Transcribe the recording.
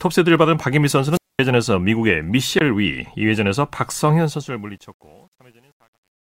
톱세드를 받은 박인비 선수는 1회전에서 미국의 미셸 위, 2회전에서 박성현 선수를 물리쳤고 3회전인 4강에서